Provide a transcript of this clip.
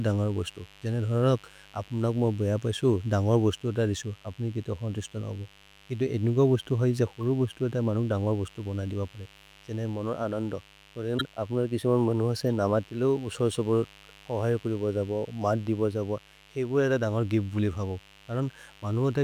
दन्गर् बोस्तो। जेनेर् हरक् अपुनक् मोर् बय पएसो, दन्गर् बोस्तो अत रिसो। अप्नि कितखोन् त्रिस्तन् अबो। कितो एद्नुक बोस्तो होइ जे, खोरु बोस्तो अत मनोग् दन्गर् बोस्तो पोन दिव परे। जेनेर् मनोर् अनन्द। करेन् अपुनर् किसमोन् मनुह से नम तिलो, सर्सपर्, अहयक् लिब जब, मत् दिब जब। हेबु ऐत दन्गर् गिफ्त् फुले फबो। करन् मनुह तै